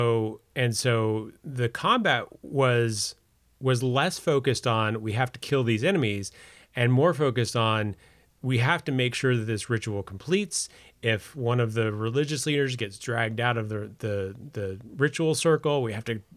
so, and so the combat was was less focused on we have to kill these enemies, and more focused on we have to make sure that this ritual completes. If one of the religious leaders gets dragged out of the, the, the ritual circle, we have to